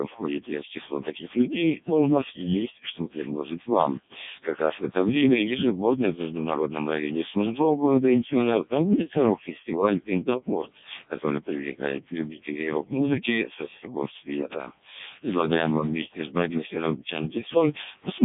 входите в число таких людей, то у нас есть что предложить вам. Как раз в это время ежегодно в международном районе Сундо города Инчона проводится рок-фестиваль «Пентапорт», который привлекает любителей рок-музыки со всего света. Предлагаем вам вместе с продюсером Чан Джисон